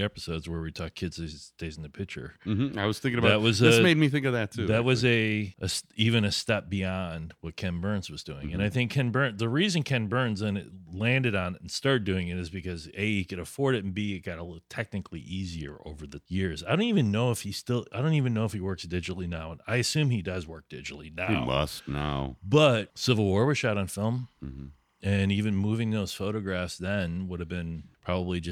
episodes where we talked kids these days in the picture. Mm-hmm. I was thinking about that was this a, made me think of that too. That actually. was a, a, even a step beyond what Ken Burns was doing, mm-hmm. and I mm-hmm. think Ken Burns the reason Ken Burns it landed on it and started doing it is because a he could afford it and b it got a little technically easier over the years. I don't even know if he still I don't even know if he works digitally now. I assume he does work digitally now. He must now. But Civil War was shot on film. Mm-hmm. And even moving those photographs then would have been probably